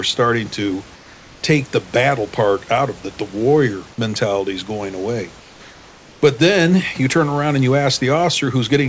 starting to take the battle part out of that. The warrior mentality is going away. But then you turn around and you ask the officer who's getting